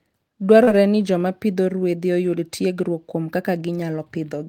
Dwarore ni joma pidho ruedhi oyud tiegruok kuom kaka ginyalo pidhogi.